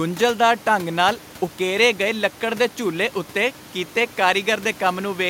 ਗੁੰਝਲਦਾਰ ਢੰਗ ਨਾਲ ਉਕੇਰੇ ਗਏ ਲੱਕੜ ਦੇ ਝੂਲੇ ਉੱਤੇ ਕੀਤੇ ਕਾਰੀਗਰ ਦੇ ਕੰਮ ਨੂੰ ਵੇਖ